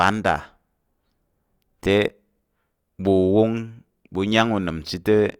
nvan ta te ɓu wong ɓu yang unəm chit te,